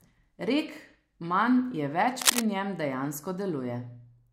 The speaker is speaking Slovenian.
Rek manj je več pri njem dejansko deluje.